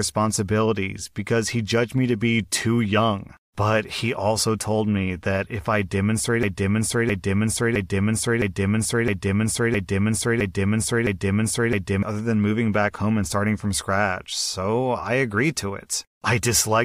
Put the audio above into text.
responsibilities, because he judged me to be too young. But he also told me that if I demonstrated other than moving back home and starting from scratch, so I agreed to it. I disliked